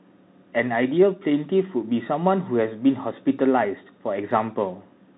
an ideal plaintiff would be someone who has been hospitalised for example